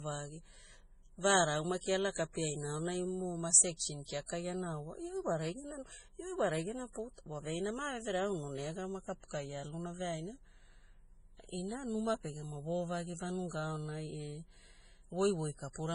voovagi. Vaara au maki alaka piaina aonai no ma section kiakai anao wa, ioi wa rai gena numa? Ioi warai gena pouta? Waveaina maverenagina auno nega makapu kaai aaluna veaina. Ina, numa pegema voovagi vanuga aonai e voivoi kapura